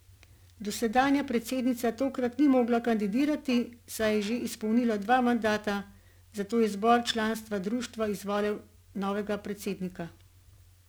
Dosedanja predsednica tokrat ni mogla kandidirati, saj je že izpolnila dva mandata, zato je zbor članstva društva izvolil novega predsednika.